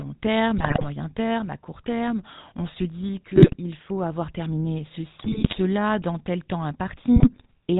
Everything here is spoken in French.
long terme, à moyen terme, à court terme. On se dit qu'il faut avoir terminé ceci, cela, dans tel temps imparti. Et